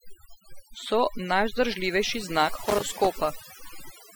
So najvzdržljivejši znak horoskopa.